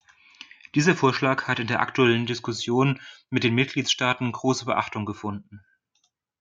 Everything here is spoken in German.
Dieser Vorschlag hat in der aktuellen Diskussion mit den Mitgliedstaaten große Beachtung gefunden.